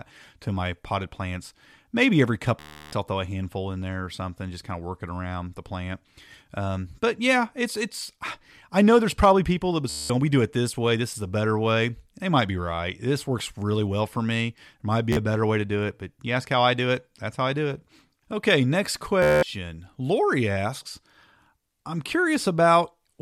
to my potted plants. Maybe every couple I'll throw a handful in there or something, just kind of working around the plant. Um, but yeah, it's it's. I know there's probably people that would "Oh, we do it this way. This is a better way." They might be right. This works really well for me. There might be a better way to do it, but you ask how I do it. That's how I do it. Okay, next question. Lori asks, "I'm curious about